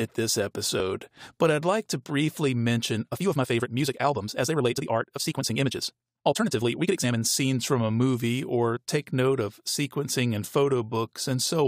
bit this episode, but I'd like to briefly mention a few of my favorite music albums as they relate to the art of sequencing images. Alternatively, we could examine scenes from a movie or take note of sequencing in photo books and so